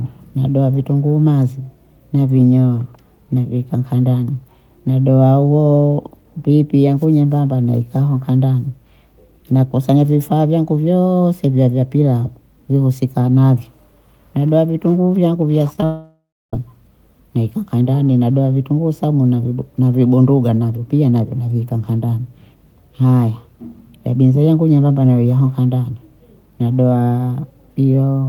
nadoha vitunguu mazi navinyoa navieka nkandani nadoha huooo piyipiyi yangu nyembamba naeka aho nkandani, nakusanya vifaa vyangu vyooose vya- vya pilau vihusika navyo, nadoha vitunguu vyangu vya saumu naweka nkandani, nadoha vitunguu saumu navido navibunduga navi pia na- navieka nkandani, haya kabinzari yangu nyembamba nauya nkandani, nadohaaa hiyooo